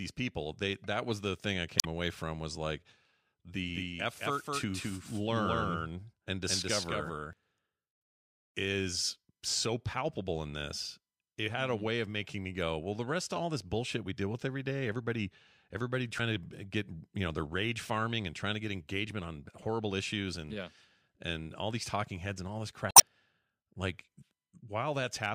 these people. They that was the thing I came away from was like the effort to f- learn and discover is so palpable in this. It had a mm-hmm. way of making me go, well, the rest of all this bullshit we deal with every day, everybody, everybody trying to get, you know, the rage farming and trying to get engagement on horrible issues and yeah and all these talking heads and all this crap. Like while that's